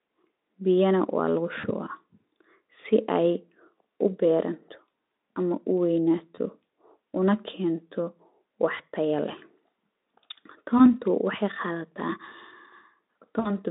biyana walugushuba si ey uberanto ama uweynato unakento wax tayo leeh. Toontu